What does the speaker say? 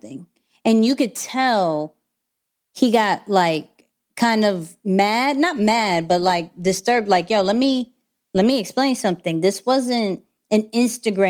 and you could tell he got like kind of mad, not mad, but like disturbed. Like, "Yo, let me." let me explain something. This wasn't an Instagram